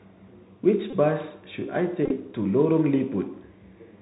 which bus should I take to Lorong Liput